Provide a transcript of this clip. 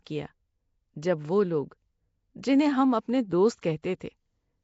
کیا جب وہ لوگ جنہیں ہم اپنے دوست کہتے تھے